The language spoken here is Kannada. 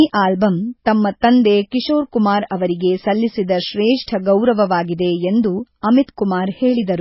ಆಲ್ಬಮ್ ತಮ್ಮ ತಂದೆ ಕಿಶೋರ್ ಕುಮಾರ್ ಅವರಿಗೆ ಸಲ್ಲಿಸಿದ ಶ್ರೇಷ್ಠ ಗೌರವವಾಗಿದೆ ಎಂದು ಅಮಿತ್ ಕುಮಾರ್ ಹೇಳಿದರು.